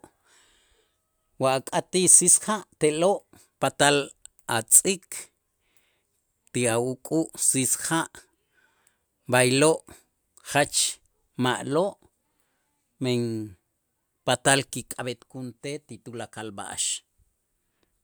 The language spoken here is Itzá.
wa ak'atij siis ja' te'lo' patal a tz'ik ti a uk'u' siis ja', b'aylo' jach ma'lo' men patal kik'ab'etkuntej ti tulakal b'a'ax.